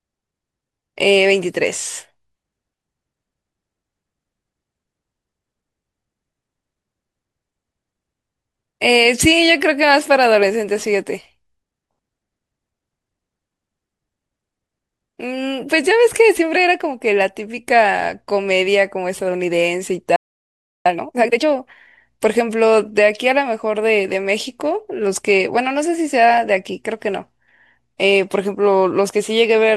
Eh, 23. Eh, sí, yo creo que más para adolescentes, fíjate. Mm, pues ya ves que siempre era como que la típica comedia como estadounidense y tal, ¿no? O sea, de hecho, por ejemplo, de aquí a lo mejor de, de México, los que, bueno, no sé si sea de aquí, creo que no. Eh, por ejemplo, los que sí llegué a ver